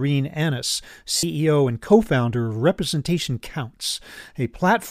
Shireen Annis, CEO and co founder of Representation Counts, a platform